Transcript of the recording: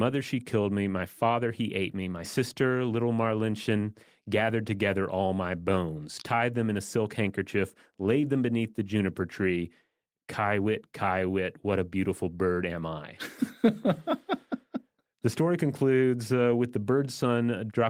mother she killed me, my father he ate me, my sister little Marlinchen gathered together all my bones, tied them in a silk handkerchief, laid them beneath the juniper tree. Kai wit, Kai wit, what a beautiful bird am I." The story concludes uh, with the bird's son dropping